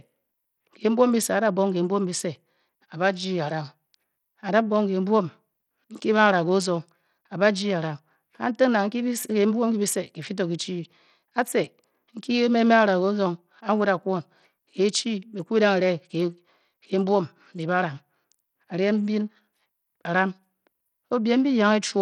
bese bara bong bem bum bese ara ge anang ara boung ben bown inke ba boven kesung ara ge arang kentan na kiye ba bun tusu nke nga ku be fe insulin